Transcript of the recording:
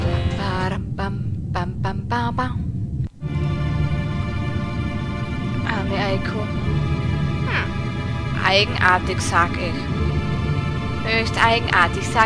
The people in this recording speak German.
eigenartig, sag ich. Höchst eigenartig, sag